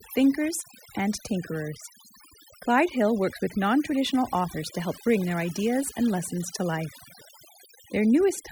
thinkers, and tinkerers. Clyde Hill works with non traditional authors to help bring their ideas and lessons to life. Their newest